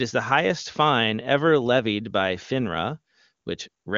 is the highest fine ever levied by FINRA which